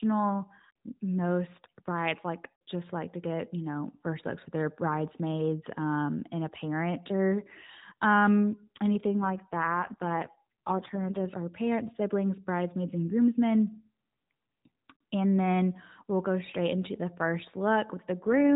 optional most brides like just like to get you know first looks with their bridesmaids um, and a parent or um, anything like that but alternatives are parents siblings bridesmaids and groomsmen and then we'll go straight into the first look with the groom